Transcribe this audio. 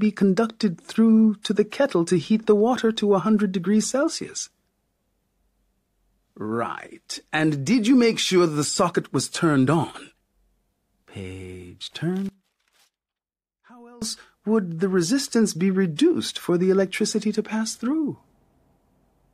be conducted through to the kettle to heat the water to a 100 degrees Celsius? Right. And did you make sure the socket was turned on? Page turn. How else would the resistance be reduced for the electricity to pass through?